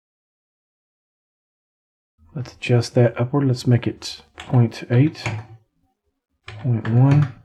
Let's adjust that upward. Let's make it 0 0.8, 0 0.1.